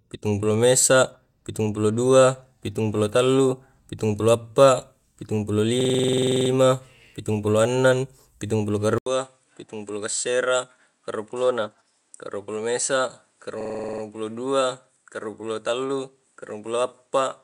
pitumpulo mesa, pitumpulo dua, pitupulo tallu, pitumpulo appa, pitumpulo lima, pitumpulo ennen, pitumpulo karua, pitumpulo kasera, karua pulona, karua pulona mesa, karua pulona dua, karua pulona tallu, karua pulo appa, karua pulo lima,